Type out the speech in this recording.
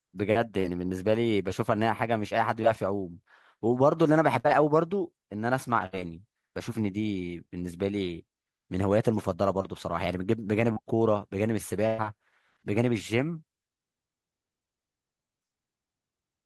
بجد يعني بالنسبه لي بشوفها ان هي حاجه مش اي حد بيعرف يعوم وبرضه اللي انا بحبها قوي برضه ان انا اسمع اغاني بشوف ان دي بالنسبه لي من هواياتي المفضله برضه بصراحه يعني بجيب- بجانب الكوره بجانب السباحه بجانب الجيم